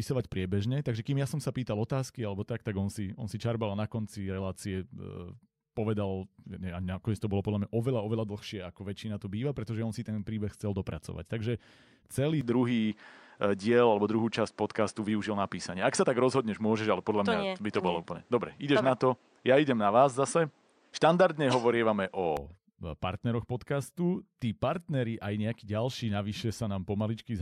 dopisovať priebežne, takže kým ja som sa pýtal otázky alebo tak, tak on si, on si čarbal a na konci relácie e, povedal, ne, a nakoniec to bolo podľa mňa oveľa, oveľa dlhšie, ako väčšina to býva, pretože on si ten príbeh chcel dopracovať. Takže celý druhý e, diel alebo druhú časť podcastu využil na písanie. Ak sa tak rozhodneš, môžeš, ale podľa to mňa nie, by to, to bolo nie. úplne. Dobre, ideš Dobre. na to. Ja idem na vás zase. Štandardne hovorievame o partneroch podcastu. Tí partneri aj nejakí ďalší navyše sa nám pomaličky